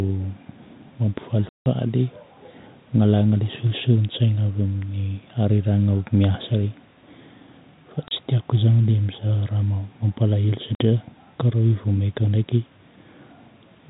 mampifalifaly, agnalana ilay soritsorin-tsaigna avy amin'ny harerahana avy miasa regny. Fa tsy tiako zagny ilay mizaha raha mampalahelo satria karaha igny vô mainka ndraiky